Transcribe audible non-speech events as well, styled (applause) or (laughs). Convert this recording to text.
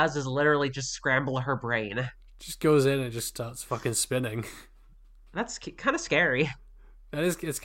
does is literally just scramble her brain. Just goes in and just starts fucking spinning. (laughs) That's kind of scary. That is, it's